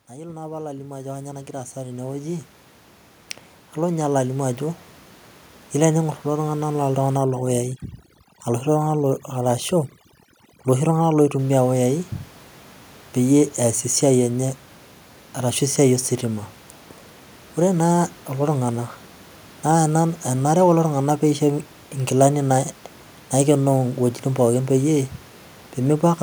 na ore palo alimu ajo kanyio nagira aasa tenewueji alo alimu ajo ore peingur kulo tunganak na loshi tunganak oitumia wayai peas esiai enye arashu esiai ositima na ore kulo tunganak enare nishop nkilani naikenoo wuejitin pooki pemepuo ake